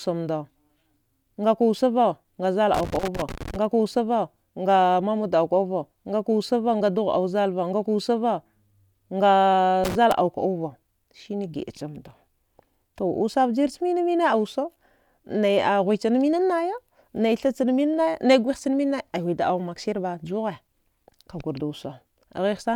wusamda ngaka wusava ngazal auka auva ngaka wusava nga mamud auka auva ngakawusava ngadugh auzalva ngaka wusava nga zal auka auva sine giəa chamda to wusa vgirch minmina ausa nai a ghuwi chana naya naithachan mina naya naighwihchan mina naya aya wida awagh maksirba juwagha kagarda wusa ghighsana